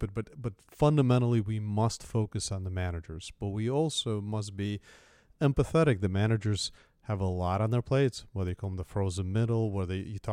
but, but fundamentally, we must focus on the managers. But we also must be empathetic. The managers have a lot on their plates, whether you call them the frozen middle, whether you talk